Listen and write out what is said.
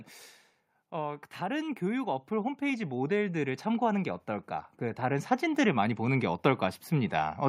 어, 다른 교육 어플 홈페이지 모델들을 참고하는 게 어떨까? 그 다른 사진들을 많이 보는 게 어떨까 싶습니다.